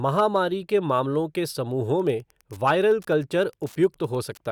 महामारी के मामलों के समूहों में वायरल कल्चर उपयुक्त हो सकता